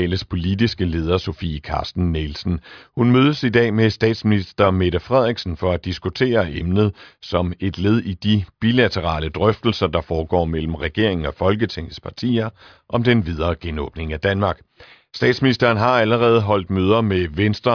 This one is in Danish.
politiske leder Sofie Karsten Nielsen. Hun mødes i dag med statsminister Mette Frederiksen for at diskutere emnet som et led i de bilaterale drøftelser, der foregår mellem regeringen og Folketingets partier om den videre genåbning af Danmark. Statsministeren har allerede holdt møder med Venstre,